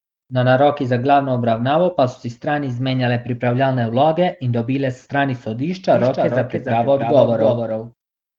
Na narokih za glavno obravnavo pa so si strani izmenjale pripravljalne vloge in dobile s strani sodišča roke za pripravo odgovorov.